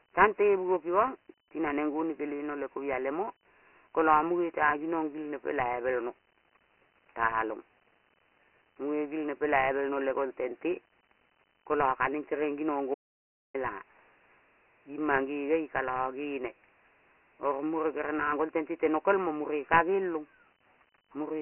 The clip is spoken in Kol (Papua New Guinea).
tebungo kimong ti na neng goni kele no le kobia le mo kolo munge ta ginong gilne polailbe no talong munge, gilne polaibe no ie gol tente kolo ka neng tereng ginong mela. Nging mangenge ka lo gene ko mure kere nongol tente tenokelmo mure ka gek ong mure